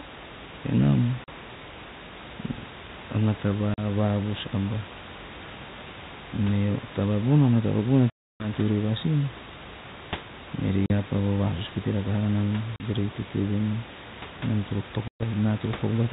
enam o nata vavos aba mea taba bona, matapaku bona na nana teo revasin mere iaa pa vavasusu rakaha pete rohoanan bere tete voen ei nam toro paku voenei nam toro paku, naa